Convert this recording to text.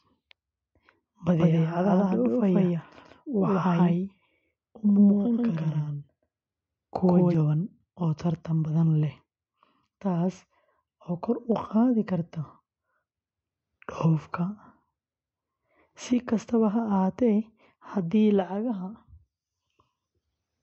badeecadaha dhoofaya waxay u muuqan karaan kuwo jaban oo tartan badan leh, taas oo kor u qaadi karta dhoofka. Si kastaba ha ahaatee, haddii